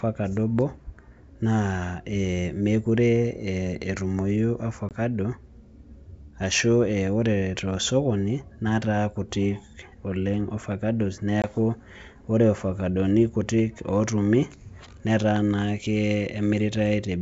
orfakado obo, naa meeku eetumoyu ofakado ashu ore tosokoni netaa kuti oleng' ofakados neeku ore ofakadoni nikutik ootumi netaa naa kemiritai